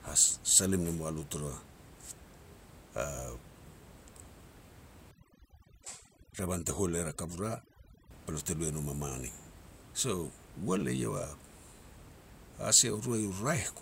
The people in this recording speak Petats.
ha salim ne mua lo tara revan te hol er a kavura be lo te lu e nom a mani. So uel iau asia u roi u raeh